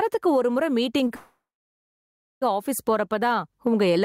வாரத்துக்கு ஒருமுறை மீட்டிங்கு, ஆபீஸ் போறப்ப தான் உங்கள